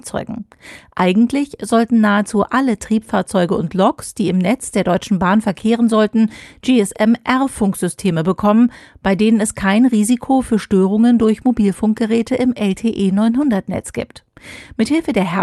Fahrzeugen. Eigentlich sollten nahezu alle Triebfahrzeuge und Loks, die im Netz der Deutschen Bahn verkehren sollten, GSM-R-Funksysteme bekommen, bei denen es kein Risiko für Störungen durch Mobilfunkgeräte im LTE 900-Netz gibt. Mithilfe der